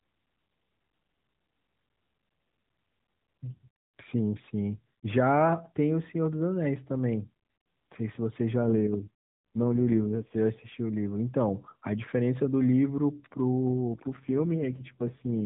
sim, sim. Já tem O Senhor dos Anéis também. Não sei se você já leu. Não li o livro, você assistiu o livro. Então, a diferença do livro pro, pro filme é que, tipo assim,